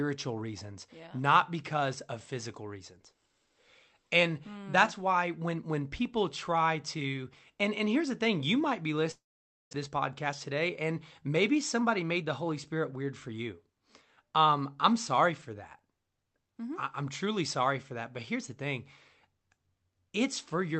spiritual reasons, yeah. not because of physical reasons. And mm. that's why when when people try to and and here's the thing, you might be listening podcast today and maybe somebody made the Holy Spirit weird for you. Um I'm sorry for that. Mm-hmm. I, I'm truly sorry for that, but here's the thing. It's for your